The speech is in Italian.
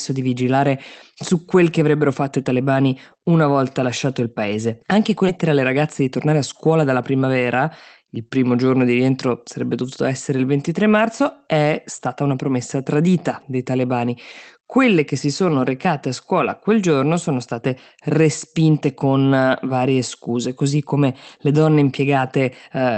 di vigilare su quel che avrebbero fatto i talebani una volta lasciato il paese. Anche quella permettere alle ragazze di tornare a scuola dalla primavera il primo giorno di rientro sarebbe dovuto essere il 23 marzo, è stata una promessa tradita dei talebani. Quelle che si sono recate a scuola quel giorno sono state respinte con eh, varie scuse, così come le donne impiegate